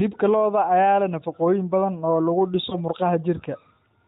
Hilibka lo'da ayaa leh nafaqooyin badan oo lagu dhiso murqaha jirka.